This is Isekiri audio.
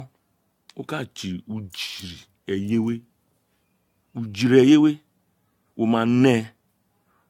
o ke tse ujirin eyewe ujirin eyewe wo me nee